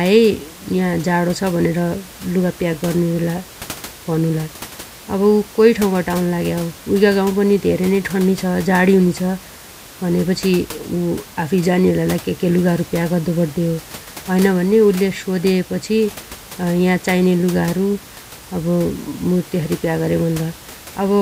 आएइ या जाडो छ भनेर लुगा प्याक गर्ने बेला भनुला । अब उ कै ठाउँबाट आउन लाग्या हो उइगा गाउँपनि धेरै नै ठण्नी छ, जाडी हुनिछ भनेपछि उ आफुइ जानी हेलला केके लुगा प्याक अद्दो पड्डे हो । हैन भने उल्ले सोधेपछि या चाइने लुगाहरू अब मु तेसरी प्याक अरेइ भनुला । अब